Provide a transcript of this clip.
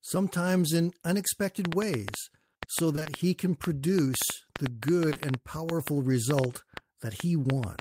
sometimes in unexpected ways, so that he can produce the good and powerful result that he wants.